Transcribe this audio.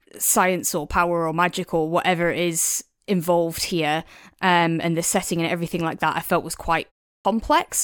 science or power or magic or whatever is involved here um, and the setting and everything like that, I felt was quite complex.